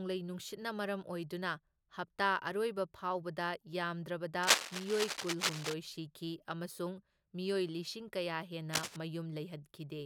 ꯅꯣꯡꯂꯩ ꯅꯨꯡꯁꯤꯠꯅ ꯃꯔꯝ ꯑꯣꯏꯗꯨꯅ ꯍꯞꯇꯥ ꯑꯔꯣꯏꯕꯐꯥꯎꯕꯗ ꯌꯥꯝꯗ꯭ꯔꯕꯗ ꯃꯤꯑꯣꯏ ꯀꯨꯜꯍꯨꯝꯗꯣꯢ ꯁꯤꯈꯤ ꯑꯃꯁꯨꯡ ꯃꯤꯑꯣꯏ ꯂꯤꯁꯤꯡ ꯀꯌꯥ ꯍꯦꯟꯅ ꯃꯌꯨꯝ ꯂꯩꯍꯟꯈꯤꯗꯦ꯫